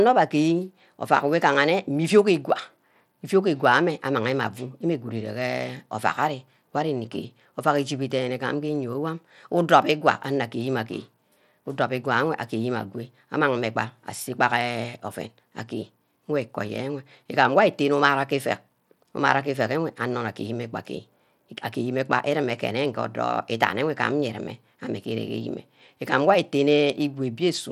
onor wor agee ovack wi gahanne mme iviogi igwa, iviogi igwa ameh amang mmeh afu irege ovack arear wor ari nnige ovack igibe dene gam ke enyio uwang, udobbi igwa anor gee meh gee, udobbi igwa enwe agear mme agwe amang mme bah asagaha oven ager, nwe koi enwe igama wor ari tene umarah ke eveck umarach ke eveck enwe anor nna geemeh gba agee agemeh gba irome ngor odour idani enwe igam nniremeh ame-ngigam mmeh iyime egam wor ari tene imia mbia su